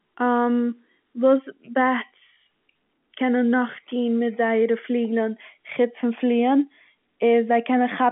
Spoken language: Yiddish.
וואס בעט'ס קענען נאך טוהן מיט זייערע פליגלן חוץ פון פליען איז זיי קענען כאפן